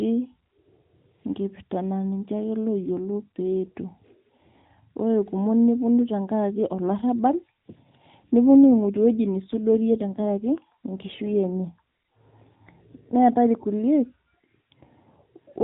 enkipirta naa ninche ake loyiolo peetuo ore irkumok neponu tenkarake olarrabal neponu aing'oru ewueji nisudorie tenkaraki enkishui enye neetae irkulie